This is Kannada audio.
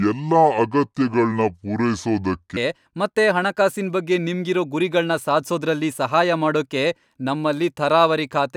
ಎಲ್ಲಾ ಅಗತ್ಯಗಳ್ನ ಪೂರೈಸೋದಕ್ಕೆ ಮತ್ತೆ ಹಣಕಾಸಿನ್ ಬಗ್ಗೆ ನಿಮ್ಗಿರೋ ಗುರಿಗಳ್ನ ಸಾಧ್ಸೋದ್ರಲ್ಲಿ ಸಹಾಯ ಮಾಡೋಕೆ ನಮ್ಮಲ್ಲಿ ಥರಾವರಿ